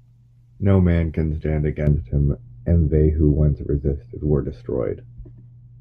No man can stand against him and they who once resisted, were destroyed.